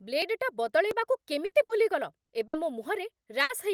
ବ୍ଲେଡ଼୍‌ଟା ବଦଳେଇବାକୁ କେମିତି ଭୁଲିଗଲ? ଏବେ ମୋ' ମୁହଁରେ ରାସ୍